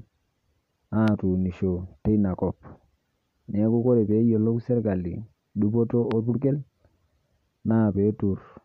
atuunisho teinakop. Neaku kore peeyiolou [vs]serkali dupoto orpurkel naapeeturr